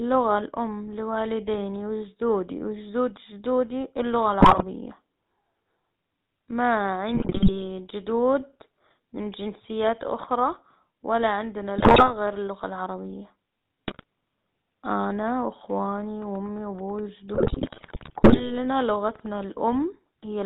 اللغة الأم لوالديني وجدودي وجدود جدودي اللغة العربية، ما عندي جدود من جنسيات أخرى، ولا عندنا لغة غير اللغة العربية، أنا وإخواني وأمي وأبوي وجدودي كلنا لغتنا الأم هي